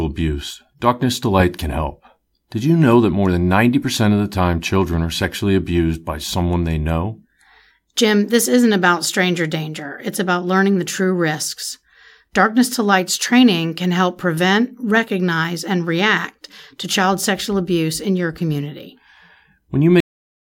abuse, Darkness to Light can help. Did you know that more than 90% of the time children are sexually abused by someone they know? Jim, this isn't about stranger danger. It's about learning the true risks. Darkness to Light's training can help prevent, recognize, and react to child sexual abuse in your community. When you make decision